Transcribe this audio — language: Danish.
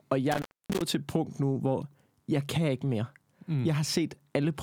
Og jeg nået til et punkt nu, hvor jeg kan ikke mere. Mm. Jeg har set alle